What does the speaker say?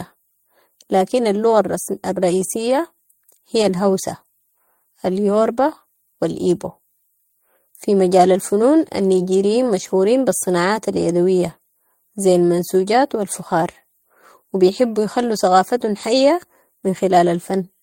لكن اللغات الرسم- الرئيسية هي الهوسة، اليوروبا و الإيبو. في مجال الفنون، النيجيريين مشهورين بالصناعات اليدوية، زي المنسوجات و الفخار و بحبوا يخلوا ثقافتهم حية من خلال الفن.